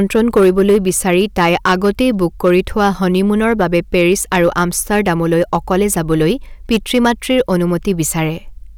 নিয়ন্ত্ৰণ কৰিবলৈ বিচাৰি তাই আগতেই বুক কৰি থোৱা হনিমুনৰ বাবে পেৰিছ আৰু আমষ্টাৰডামলৈ অকলে যাবলৈ পিতৃ মাতৃৰ অনুমতি বিচাৰে।